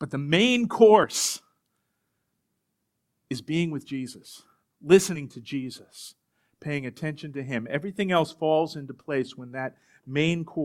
But the main course is being with Jesus, listening to Jesus, paying attention to Him. Everything else falls into place when that main